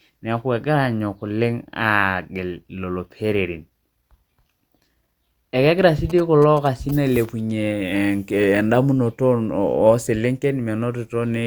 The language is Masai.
niaku egira aanyok oleng aagil lelo peereren Ekegira sii dii kulo tung'anak ailepunye endamunoto ooselenken menotito naa